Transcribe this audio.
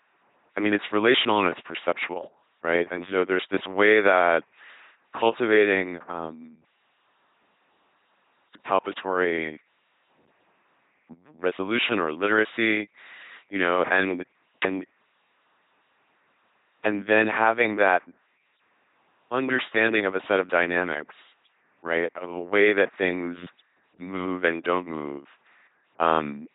I mean, it's relational and it's perceptual, right? And mm-hmm. so there's this way that cultivating um, palpatory resolution or literacy, you know, and and and then having that understanding of a set of dynamics, right, of a way that things move and don't move. Um,